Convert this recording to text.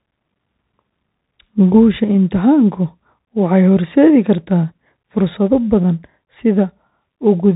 Guusha imtixaanka waxay horseedi kartaa fursado badan sida u